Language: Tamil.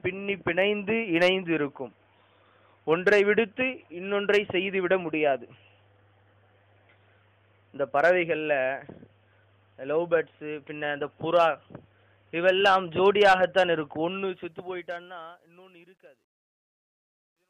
பின்னி பிணைந்து இணைந்து இருக்கும் ஒன்றை விடுத்து இன்னொன்றை செய்துவிட முடியாது இந்த பறவைகளில் லவ் பேர்ட்ஸு பின்ன அந்த புறா இவெல்லாம் ஜோடியாகத்தான் இருக்கும் ஒன்று செத்து போயிட்டான்னா இன்னொன்று இருக்காது